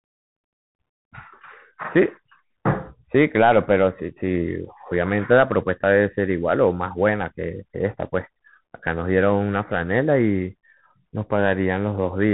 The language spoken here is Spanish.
Sí, Sí, claro, pero sí, sí, obviamente la propuesta debe ser igual o más buena que, que esta, pues. Acá nos dieron una franela y nos pagarían los dos